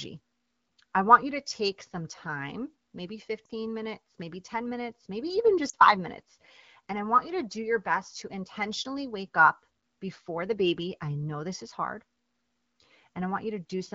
I want you to take some time, maybe 15 minutes, maybe 10 minutes, maybe even just five minutes. And I want you to do your best to intentionally wake up before the baby. I know this is hard and I want you to do